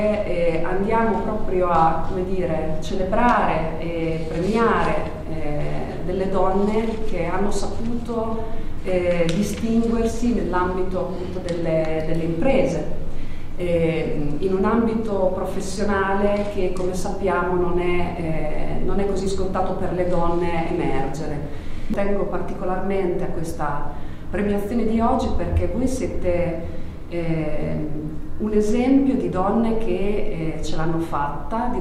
perché eh, andiamo proprio a come dire, celebrare e premiare eh, delle donne che hanno saputo eh, distinguersi nell'ambito delle, delle, imprese, eh, in un ambito professionale che come sappiamo non è, eh, non è così scontato per le donne emergere. Tengo particolarmente a questa premiazione di oggi perché voi siete eh, un esempio di donne che eh, ce l'hanno fatta, di